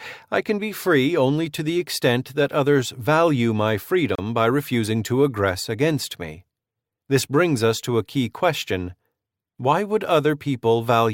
I can be free only to the extent that others value my freedom by refusing to aggress against me. This brings us to a key question Why would other people